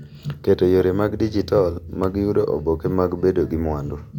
Keto yore mag dijital mag yudo oboke mag bedo gi mwandu.